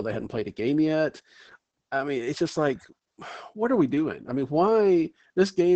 they hadn't played a game yet. I mean, it's just like what are we doing? I mean, why this game